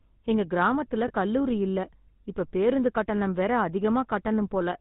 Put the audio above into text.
எங்க கிராமத்துல கல்லூரி இல்ல, இப்ப பேருந்து கட்டணம் வேற அதிகமா கட்டணும் போல.